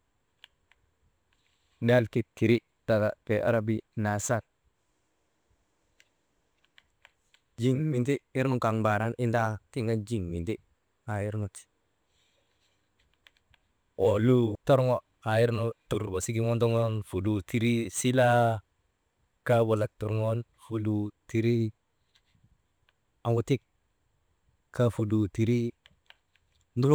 Ŋalkik tiri da bee arabi nahasan, jiŋ mindi irnu kaŋ mbaar an indaa tiŋ an jiŋ mindi aa irnu ti, wo luu torŋo aa irnu dur wasigin wondoŋoonu fuluu tirii, silaa walak turŋon fuluu tirii, aŋugutik kaa fuluu tirii aŋutik kaa fuluu tirii, ndurut